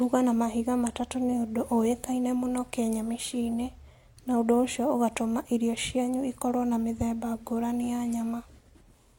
Kũruga na mahiga matatũ nĩ ũndũ ũĩkaine mũno Kenya mĩciĩ-inĩ, na ũndũ ũcio ũgatũma irio cianyu ikorũo na mĩthemba ngũrani ya nyama.